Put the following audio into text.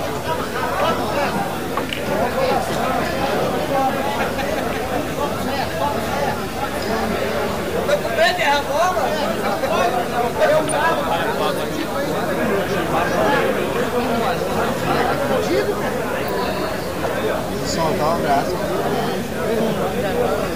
Foi com medo de errar a bola? Foi, deu um carro. Fudido, cara. Soltar o braço.